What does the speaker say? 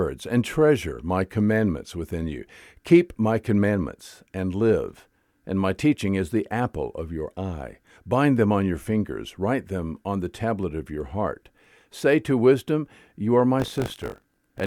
words and treasure my commandments within you. Keep my commandments and live, and my teaching is the apple of your eye. Bind them on your fingers, write them on the tablet of your heart. Say to wisdom, You are my sister, and